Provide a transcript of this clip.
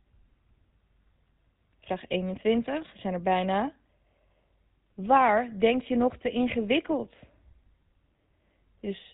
Vraag 21, zijn er bijna. Waar denk je nog te ingewikkeld? Dus